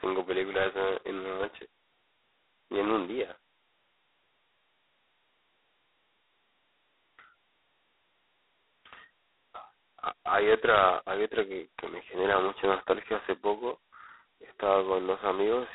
cinco películas en en una noche, ni en un día. a- Hay otra, hay otra que, que me genera mucha nostalgia. Hace poco estaba con dos amigos